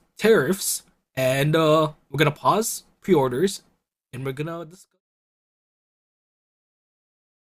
tariffs, and uh, we're gonna pause pre-orders, and we're gonna discuss prices." And it had me